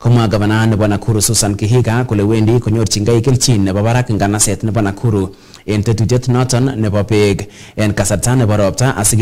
komwa gavana nebo Nakuru Susan Kihiga kole wendi chingai kelchin nebo barak nganaset nebo Nakuru en tetutiet noton nebo beek en kasarta nebo ropta